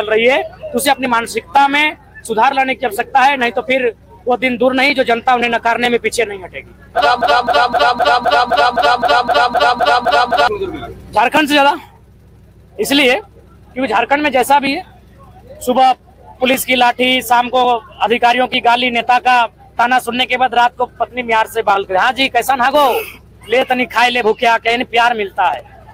रही है तो उसे अपनी मानसिकता में सुधार लाने की आवश्यकता है नहीं तो फिर वो दिन दूर नहीं जो जनता उन्हें नकारने में पीछे नहीं हटेगी तो आप पे झारखंड से ज्यादा इसलिए क्योंकि झारखंड में जैसा भी है सुबह पुलिस की लाठी शाम को अधिकारियों की गाली नेता का ताना सुनने के बाद रात को पत्नी मियार से बाल हाँ जी कैसा नागो ले तनी खाए ले भूखे आके यानी प्यार मिलता है